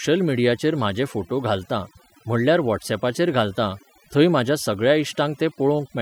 मिडियाचेर म्हाजे फोटो घालतां, म्हणल्यार वॉटसऍपाचेर घालतां, थंय म्हाज्या सगळ्या इश्टांक तो पळोवंक